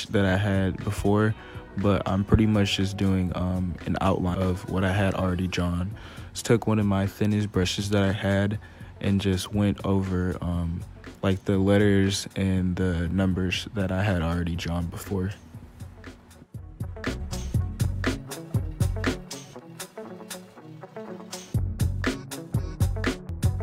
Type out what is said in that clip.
that I had before, but I'm pretty much just doing um, an outline of what I had already drawn. So took one of my thinnest brushes that I had and just went over um, like the letters and the numbers that I had already drawn before.